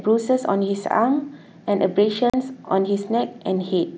bruises on his arm and abrasions on his neck and head